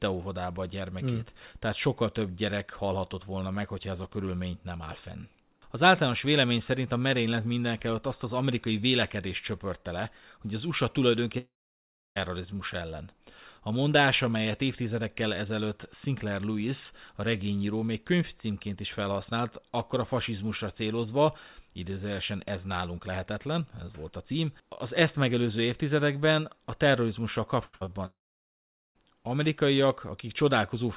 óvodába a gyermekét. Mm. Tehát sokkal több gyerek halhatott volna meg, hogyha ez a körülmény nem áll fenn. Az általános vélemény szerint a merénylet mindenkelőtt azt az amerikai vélekedést csöpörte le, hogy az USA tulajdonképpen terrorizmus ellen. A mondás, amelyet évtizedekkel ezelőtt Sinclair Lewis, a regényíró még könyvcímként is felhasznált, akkor a fasizmusra célozva, idézőjelesen ez nálunk lehetetlen, ez volt a cím, az ezt megelőző évtizedekben a terrorizmussal kapcsolatban Amerikaiak, akik csodálkozó